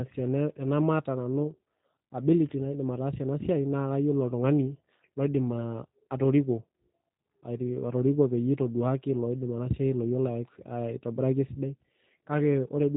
tenamataa nanu ability[cs[naidim ataasie ena siai naa kayiolo oltung'ani oidim atoriko pee eyie eitodol ena siai oyiolo aitobiraki esidai kake ore